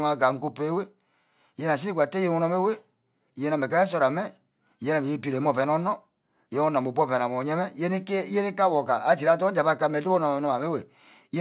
ke ube ewe. yene awor ashini nne unorm îmme ke nsort ame. yene ami íre-ibere ke oven onor yen onor ama ubu oven ame uyen-nne. yene ke awor gba adit adorn akuba adip unorm amme ewe